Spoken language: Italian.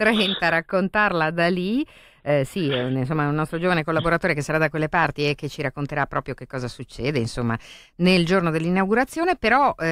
30 raccontarla da lì eh, sì insomma un nostro giovane collaboratore che sarà da quelle parti e che ci racconterà proprio che cosa succede insomma nel giorno dell'inaugurazione però